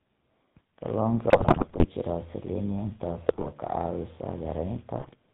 Kalluunka waxaa ku jira selenium, taas oo ka caawisa yaraynta